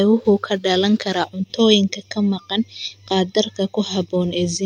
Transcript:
wuxuu ka dhalan karaa cuntooyin ka maqan qaddarka ku habboon ee